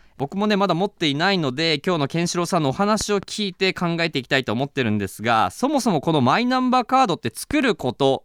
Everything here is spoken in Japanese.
僕もねまだ持っていないので今日のケンシロウさんのお話を聞いて考えていきたいと思ってるんですがそもそもこのマイナンバーカードって作ること